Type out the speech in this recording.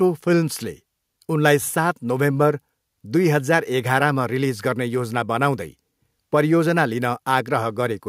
फिल्म्सले उनलाई सात नोभेम्बर, दुई हजार एघारमा रिलिज गर्ने योजना बनाउँदै परियोजना लिन आग्रह गरेको